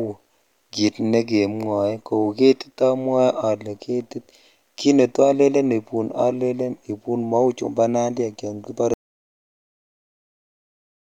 uu kit ne kemwoe kou ko getit amwoe ole getit kit netoo olelen ibun olelen ibun mau chun bo nandiek chebore